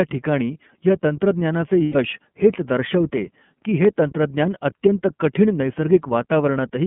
ठिकाणी या तंत्रज्ञानाचे यश हेच दर्शवते की हे तंत्रज्ञान अत्यंत कठीण नैसर्गिक वातावरणातही